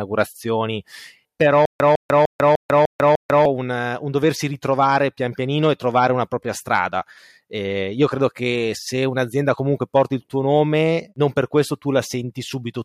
inaugurazioni, però un, un doversi ritrovare pian pianino e trovare una propria strada. Eh, io credo che se un'azienda comunque porta il tuo nome, non per questo tu la senti subito